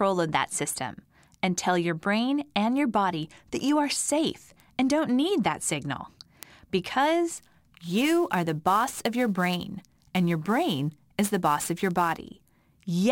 of that system and tell your brain and your body that you are safe and don't need that signal. Because you are the boss of your brain, and your brain is the boss of your body.